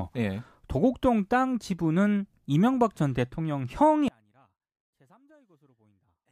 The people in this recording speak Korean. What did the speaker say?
예. 도곡동 땅 지분은 이명박 전 대통령 형이 아니라 제3자의 것으로 보인다.